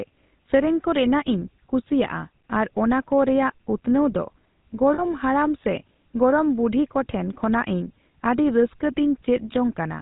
ᱥᱮᱨᱮᱧ ᱠᱚ ᱨᱤᱱᱟᱜ ᱤᱧ ᱠᱩᱥᱤᱭᱟᱜᱼᱟ ᱟᱨ ᱚᱱᱟ ᱠᱚ ᱨᱮᱭᱟᱜ ᱩᱛᱱᱟᱹᱣ ᱫᱚ ᱜᱚᱲᱚᱢ ᱦᱟᱲᱟᱢ ᱥᱮ ᱜᱚᱲᱚᱢ ᱵᱩᱰᱦᱤ ᱠᱚᱴᱷᱮᱱ ᱠᱷᱚᱱᱟᱜ ᱤᱧ ᱟᱹᱰᱤ ᱨᱟᱹᱥᱠᱟᱹ ᱛᱤᱧ ᱪᱮᱫ ᱡᱚᱝ ᱟᱠᱟᱱᱟ